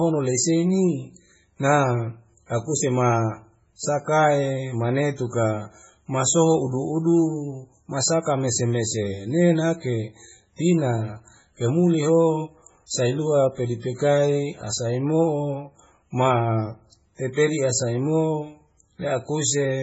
mahono lei sei ni na akuse ma saka e maene tuka masoho udu udu masaka mese mese nehnake tina kemuli ho sailua pedipekai ase emo'o ma tepedi ase emoho le aikesu